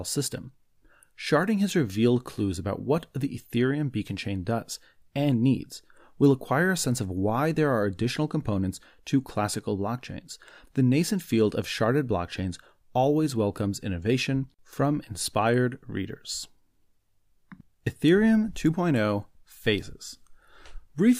system. Sharding has revealed clues about what the Ethereum beacon chain does and needs. We'll acquire a sense of why there are additional components to classical blockchains. The nascent field of sharded blockchains always welcomes innovation from inspired readers. Ethereum 2.0 phases.